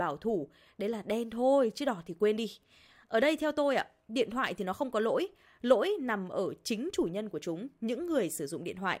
bảo thủ đấy là đen thôi chứ đỏ thì quên đi ở đây theo tôi ạ điện thoại thì nó không có lỗi lỗi nằm ở chính chủ nhân của chúng những người sử dụng điện thoại